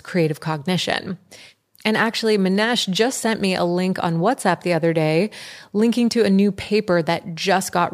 creative cognition. And actually, Manesh just sent me a link on WhatsApp the other day, linking to a new paper that just got